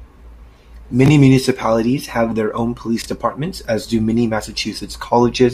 Many municipalities have their own police departments, as do many Massachusetts colleges